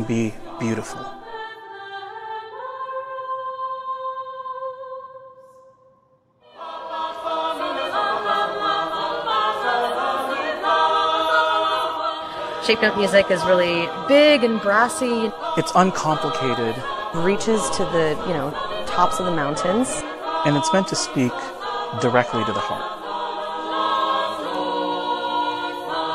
be beautiful. Shape note music is really big and brassy. It's uncomplicated. Reaches to the, you know, tops of the mountains and it's meant to speak directly to the heart.